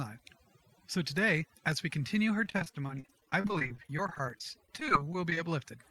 lives. So today, as we continue her testimony, I believe your hearts too will be uplifted.